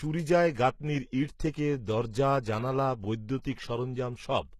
চুরি যায় গাঁথনির ইঁট, থেকে, দরজা জানালা বৈদ্যুতিক সরঞ্জাম, সব